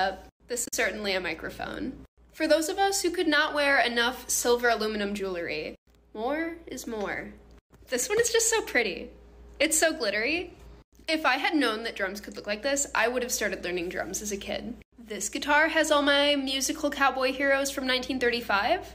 up, this certainly a microphone. For those of us who could not wear enough silver aluminum jewelry, more is more. This one is just so pretty. It's so glittery. If I had known that drums could look like this, I would have started learning drums as a kid. This guitar has all my musical cowboy heroes from 1935.